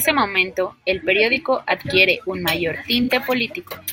ese momento, el periódico adquiere un mayor tinte político.